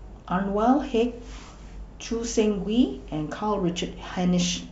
Anwarul Haque Choo Seng Quee and Karl Richard Hanitsch